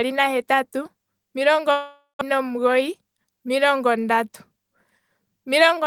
nahetatu, omilongo nomugoyi, omilongo ndatu, omilongo